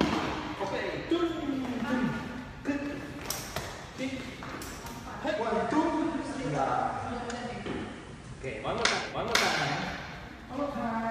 Okay, two, good. Tick. Head. One, two, slide. Okay, one more time. One more time.